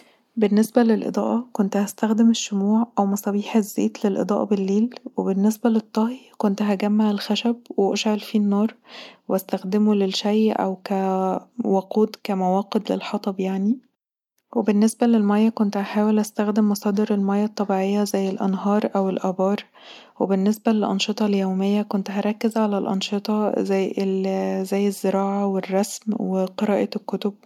بالنسبه للإضاءه كنت هستخدم الشموع او مصابيح الزيت للإضاءه بليل وبالنسبه للطهي كنت هجمع الخشب واشعل فيه النار واستخدمه للشي او كوقود كمواقد للحطب يعني، وبالنسبه للميه كنت هحاول استخدم مصادر الميه الطبيعيه زي الانهار او الآبار وبالنسبه للانشطه اليوميه كنت هركز علي الانشطه زي الزراعه الرسم قراءة الكتب